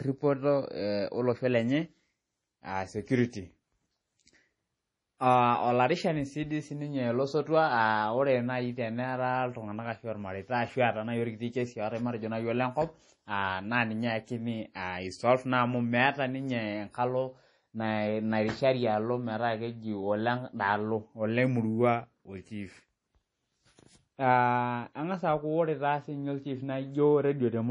olosho lenye, ah security. Olarishani si di sininye losotua ah ore nai teneera iltung'anak ashu irmareita ashu eeta nai orkiti kesi ootae matejo nai olenko, na ninye ekini i solve naa amu meeta ninye enkalo nairishari alo metaa keji oledaalo. Ole murua ol chief. Ang'asa aku ore taa sinye ol chief naijo redio